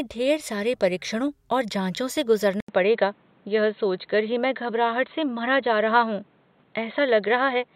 ढेर सारे परीक्षणों और जाँचों से गुजरना पड़ेगा, यह सोच कर ही मैं घबराहट से मरा जा रहा हूँ। ऐसा लग रहा है